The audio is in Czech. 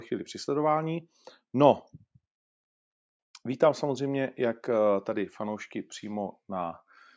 chvíli při sledování. No, vítám samozřejmě jak eh, tady fanoušky přímo na